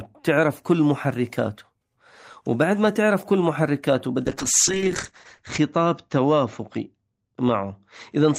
وتعرف كل محركاته وبعد ما تعرف كل محركاته بدك تصيغ خطاب توافقي معه إذا